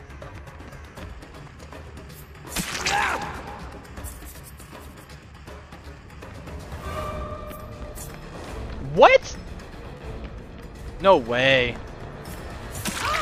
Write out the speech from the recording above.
What? No way.